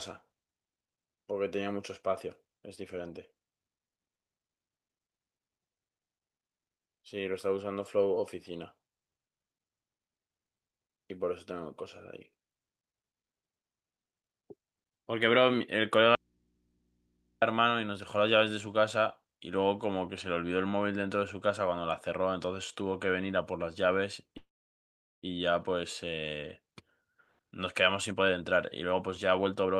casa, porque tenía mucho espacio. Es diferente. Sí, lo estaba usando Flow Oficina, y por eso tengo cosas ahí. Porque, bro, mi- el colega hermano, y nos dejó las llaves de su casa. Y luego, como que se le olvidó el móvil dentro de su casa cuando la cerró. Entonces tuvo que venir a por las llaves y ya, pues, eh, nos quedamos sin poder entrar. Y luego, pues, ya ha vuelto, bro,